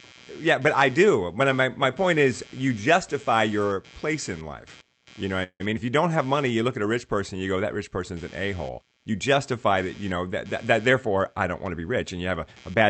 Yeah, but I do. But my my point is, you justify your place in life. You know, what I mean, if you don't have money, you look at a rich person, you go, that rich person's an a hole. You justify that, you know, that, that, that therefore I don't want to be rich. And you have a, a bad